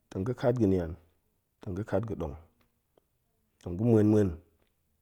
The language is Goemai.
tong ga̱ kat ga̱nian, tong ga̱ kat ga̱dong, tong gu muen muen,